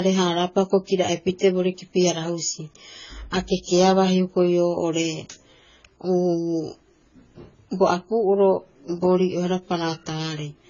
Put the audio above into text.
are- haaraapa hioko'i kira'epitee boorii kipi- harahusii. A kekeabaa hioko'i oo'ore uu, bo apu'oro boorii'oehara paraataarei.